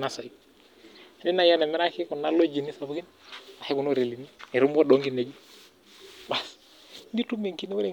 kinosayu. Indiim naai atimiraki kuna lodging sapukin ashu kuna otelini enitum order oo nkinejik baas, nitum enkine, ore